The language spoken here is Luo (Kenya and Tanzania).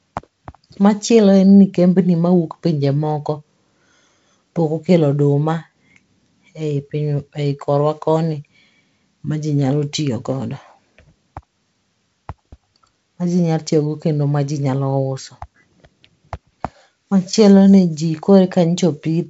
Machielo en ni kemb ni mawuok pinje moko pok okelo oduma ei korwa koni maji nmyalo tiyo godo. Maji nyalo tiyo godo kendo maji nyalo uso. Machielo ni ji koka nyocha opitho